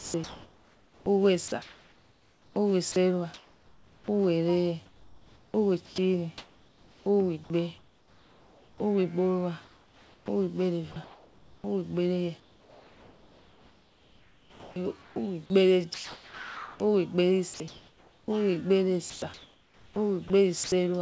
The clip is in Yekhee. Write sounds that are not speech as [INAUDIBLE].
uwe-esa. Uwe-sehia. Uwe-ele, [UNINTELLIGIBLE] uwe- egbe, uwe-egbe- olua, uwe-egbe-ela. Uwe-egbe. ehra, uwe-egbe-echie, [NOISE] uwe- egbe-ese, uwe- sehia,